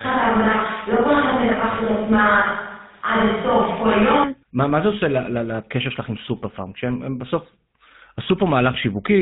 את העבודה, לא כל אחת מטפחת את עצמה. עד הסוף כל יום. מה, מה זה עושה לקשר שלך עם סופר פארם? כשהם בסוף עשו פה מהלך שיווקי,